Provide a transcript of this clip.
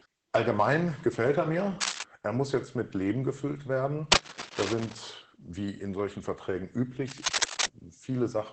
Allgemein gefällt er mir. Er muss jetzt mit Leben gefüllt werden. Da sind, wie in solchen Verträgen üblich, viele Sachen